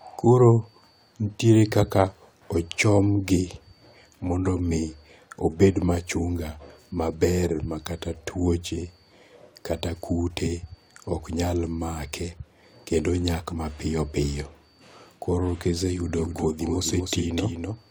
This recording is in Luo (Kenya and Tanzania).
Koro nitiere kaka ochom gi mondo mi obed machunga maber ma kata tuoche kata kute ok nyal make kendo onyak mapiyo piyo. Koro kise yudo kodhi mose ti no